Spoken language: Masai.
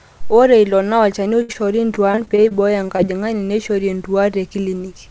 ore ilo naa olchani oishori intuaan pee eibooyo enkajang'ani, neishori entuaa te clinic